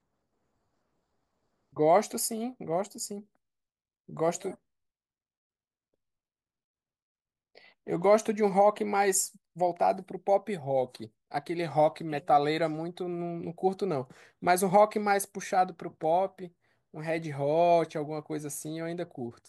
Gosto sim, gosto sim. Gosto, eu gosto de um rock mais voltado pro pop rock. Aquele rock metaleira muito não, não curto não, mas um rock mais puxado pro pop, um Red Hot, alguma coisa assim, eu ainda curto.